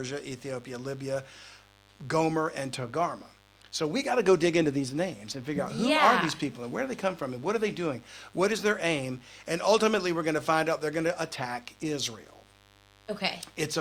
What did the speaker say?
Persia, Ethiopia, Libya, Gomer, and Togarma. So we got to go dig into these names and figure out who yeah. are these people and where do they come from and what are they doing? What is their aim? And ultimately, we're going to find out they're going to attack Israel. Okay. It's a